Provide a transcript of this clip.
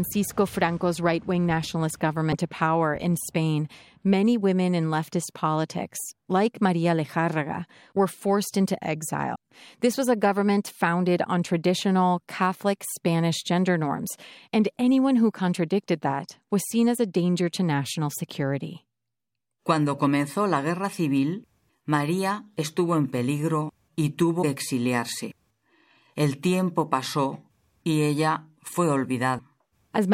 Francisco Franco's right wing nationalist government to power in Spain, many women in leftist politics, like Maria Lejárraga, were forced into exile. This was a government founded on traditional Catholic Spanish gender norms, and anyone who contradicted that was seen as a danger to national security. Cuando comenzó la guerra civil, María estuvo en peligro y tuvo que exiliarse. El tiempo pasó y ella olvidada. As